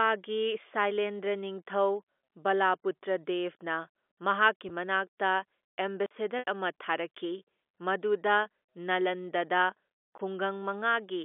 ꯖꯚꯒꯤ ꯁꯥꯏꯂꯦꯟꯗ꯭ꯔꯥ ꯅꯤꯡꯊꯧ ꯕꯂꯄꯨꯇ꯭ꯔꯥꯗꯦꯚꯅ ꯃꯍꯥꯛꯀꯤ ꯃꯅꯥꯛꯇ ꯑꯦꯝꯕꯦꯁꯦꯗꯔ ꯑꯃ ꯊꯥꯔꯛꯈꯤ, ꯃꯗꯨꯗ ꯅꯂꯟꯗꯗ ꯈꯨꯡꯒꯪ ꯃꯉꯥꯒꯤ